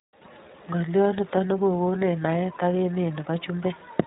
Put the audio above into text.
ngaliot niton kokonech naiet ak emet nebo chumbek